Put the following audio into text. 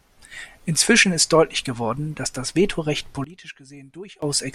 Inzwischen ist deutlich geworden, dass das Vetorecht politisch gesehen durchaus